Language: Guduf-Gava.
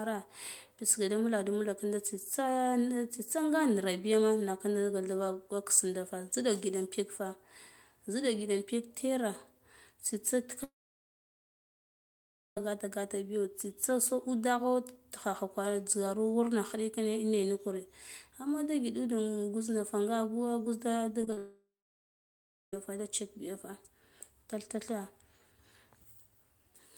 bitsga da mbuladu mbula tsitsa na tsitsa nga rabiyama naken da digalka da vak gita kindaa ziɗa ngiɗa peg fa ziɗa ngida pig tera tsitsik tikaroma da gata gata biyo jzitsi so ude kha tighagho kwar wurna khiɗi kine inne amma da giɗuk gwuzna ta nga nga gwuz da digalda biya tta da chib biya fa tath tatha